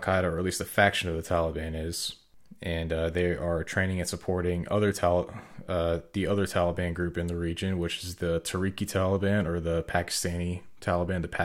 Qaeda, or at least a faction of the Taliban is, and uh, they are training and supporting other Tal- uh, the other Taliban group in the region, which is the Tehrik-i-Taliban or the Pakistani Taliban, the